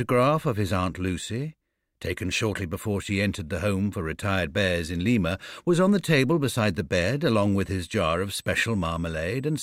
photograph of his Aunt Lucy, taken shortly before she entered the home for retired bears in Lima, was on the table beside the bed, along with his jar of special marmalade and